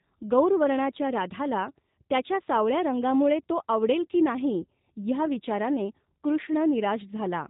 गौर वर्णाच्या राधाला त्याच्या सावळ्या रंगामुळे तो आवडेल की नाही ह्या विचाराने कृष्ण निराश झाला.